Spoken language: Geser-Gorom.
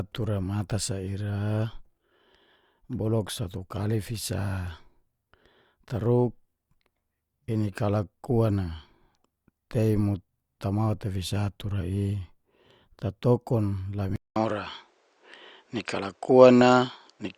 tura mata sa ira, boluk satu kali fisa. taruk nini kalakuang a tei mo tawei tafisa tura i tatokun laminora, ni kalakuan a, ni